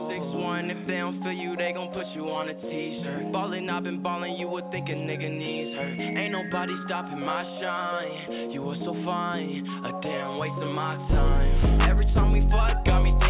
And if they don't feel you, they gon' put you on a t-shirt Ballin', i been ballin', you would think a nigga needs her Ain't nobody stopping my shine You are so fine, a damn waste of my time Every time we fuck, got me